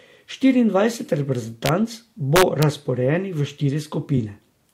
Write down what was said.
Štiriindvajset reprezentanc bo razporejenih v štiri skupine.